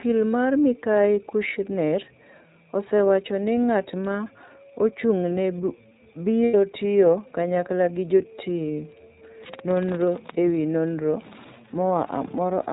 Okil mar mikai Kushner osewacho ni ng’at ma ochung’ne biro tiyo kanyakla gi jotim nonro e wi nonro moro